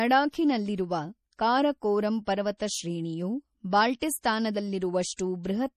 ಲಡಾಖಿನಲ್ಲಿರುವ ಕಾರಕೋರಂ ಪರ್ವತಶ್ರೇಣಿಯು ಬಾಲ್ಟಿಸ್ತಾನದಲ್ಲಿರುವಷ್ಟು